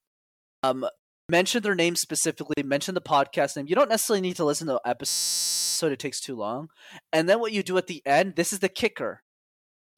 Um, mention their name specifically, mention the podcast name. You don't necessarily need to listen to the episode, it takes too long. And then what you do at the end, this is the kicker you